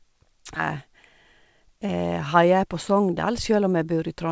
heier jeg på Sogndal, sjøl om jeg bor i